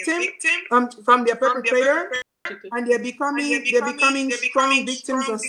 victim, um, from their perpetrator, perpetrator, and they're becoming, and they're becoming, they're becoming strong victims of